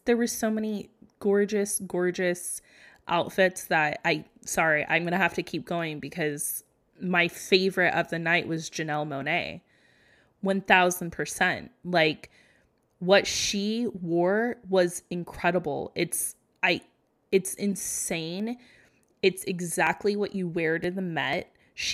there were so many gorgeous, gorgeous outfits that I, sorry, I'm going to have to keep going because my favorite of the night was Janelle Monáe. 1000%. Like what she wore was incredible. It's, I, it's insane. It's exactly what you wear to the Met. She